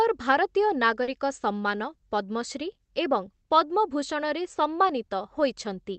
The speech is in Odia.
ଭାରତୀୟ ନାଗରିକ ସମ୍ମାନ 'ପଦ୍ମଶ୍ରୀ' ଏବଂ 'ପଦ୍ମଭୂଷଣ'ରେ ସମ୍ମାନିତ ହୋଇଛନ୍ତି